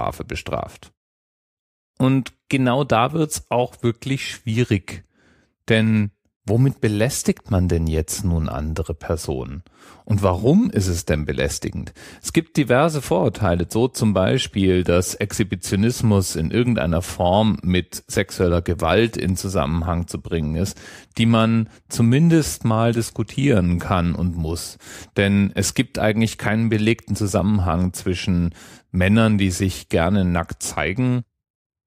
bestraft. Und genau da wird's auch wirklich schwierig, denn Womit belästigt man denn jetzt nun andere Personen? Und warum ist es denn belästigend? Es gibt diverse Vorurteile, so zum Beispiel, dass Exhibitionismus in irgendeiner Form mit sexueller Gewalt in Zusammenhang zu bringen ist, die man zumindest mal diskutieren kann und muss. Denn es gibt eigentlich keinen belegten Zusammenhang zwischen Männern, die sich gerne nackt zeigen,